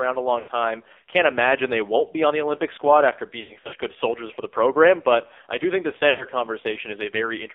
around a long time. Can't imagine they won't be on the Olympic squad after being such good soldiers for the program. But I do think the center conversation is a very